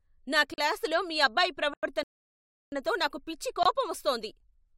నా క్లాసులో మీ అబ్బాయి ప్రవర్తనతో నాకు పిచ్చి కోపం వస్తోంది.